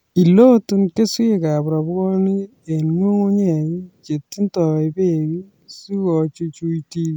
Ilotu keswekab rabwonik eng nyung'unyek che tindoi beek sikochuchuch